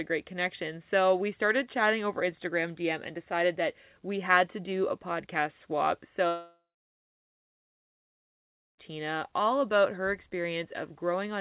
a great connection. So we started chatting over Instagram DM and decided that we had to do a podcast swap. So Tina all about her experience of growing on